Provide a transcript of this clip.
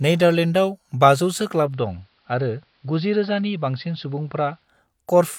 नेदारलेण्डआव 500 सो क्लाब दं आरो 90,000 नि बांसिन सुबुंफ्रा क'र्फबल